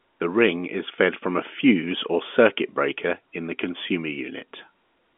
The ring is fed from a fuse or circuit breaker in the consumer unit.